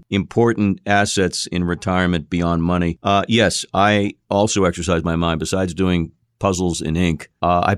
important assets in retirement beyond money, uh, yes, I also exercise my mind. Besides doing puzzles in ink. Uh, I